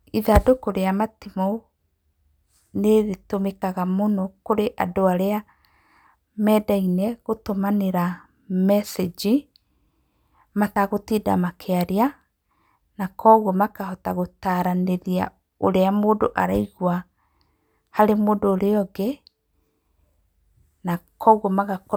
Ithandũkũ rĩa matimũ nĩ rĩtũmĩkaga mũno kũrĩ andũ arĩa mendaine gũtũmanĩra message matagũtinda makĩaria. Na kwoguo makahota gũtaranĩria ũrĩa mũndũ araigua harĩ mũndũ ũrĩa ũngĩ. Kwoguo magakorwo